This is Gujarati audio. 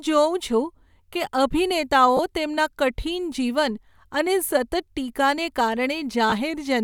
જોઉં છું કે અભિનેતાઓ તેમના કઠિન જીવન અને સતત ટીકાને કારણે જાહેર